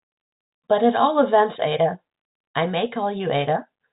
But at all events, Ada — I may call you Ada?